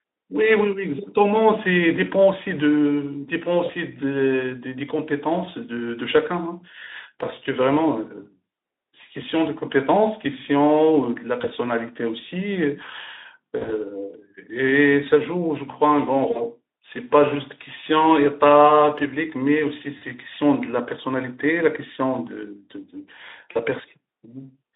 oui, oui, oui, exactement. C'est dépend aussi de, dépend aussi de- de- des compétences de, de chacun. hein. Parce que vraiment, euh, c'est question de compétences, question euh, de la personnalité aussi. euh, et ça joue, je crois, un grand rôle. C'est pas juste question état public, mais aussi c'est question de la personnalité, la question de, de, de, de la personne.